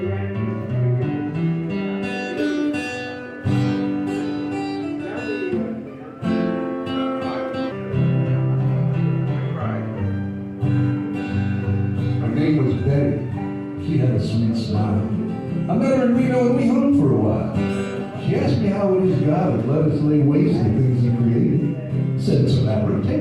she had a sweet smile. I met her in Reno and we hung for a while. She asked me how it is God had let us lay waste the things he created. Said it's a matter of